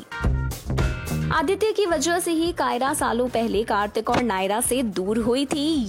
आदित्य की वजह से ही कायरा सालों पहले कार्तिक और नायरा से दूर हुई थी